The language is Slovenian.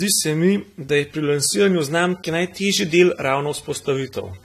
se mi, da je pri lansiranju znamke najtežji del ravno vzpostavitev.